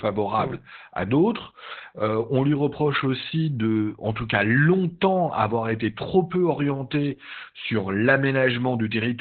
favorable mmh. à d'autres. Euh, on lui reproche aussi de, en tout cas longtemps, avoir été trop peu orienté sur l'aménagement du